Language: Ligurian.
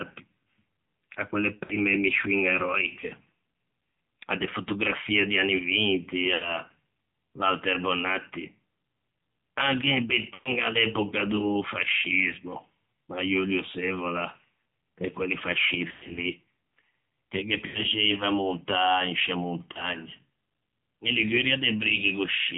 à quelle primme miscioin eròiche, à de fotografie di anni '20, à Walter Bonatti, anche un pittin à l'epoca do fascismo, à Julius Evola e quelli fascisti lì, che ghe piaxeiva montâ in sce montagne. In Liguria de bricchi coscì